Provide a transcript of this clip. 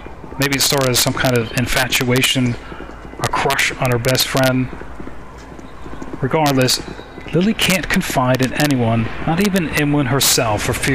Maybe it started as some kind of infatuation, a crush on her best friend. Regardless, Lilly can't confide in anyone, not even Imoen herself, for fear